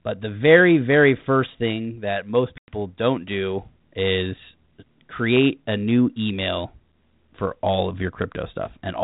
But the very, very first thing that most people don't do is create a new email for all of your crypto stuff and